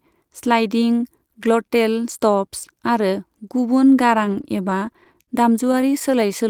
sliding, ग्लटेल स्टप्स आरो गुबुन गारां एबा दामजुआरि सोलाय